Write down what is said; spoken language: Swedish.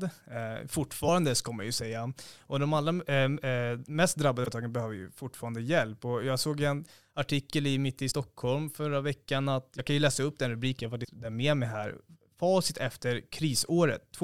Eh, fortfarande ska man ju säga. Och de allra eh, eh, mest drabbade företagen behöver ju fortfarande hjälp. Och jag såg en artikel i Mitt i Stockholm förra veckan. att Jag kan ju läsa upp den rubriken för det är med mig här. Facit efter krisåret.